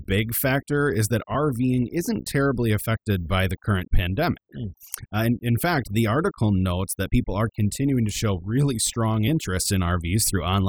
big factor is that RVing isn't terribly affected by the current pandemic. Mm. Uh, in, in fact, the article notes that people are continuing to show really strong interest in RVs through online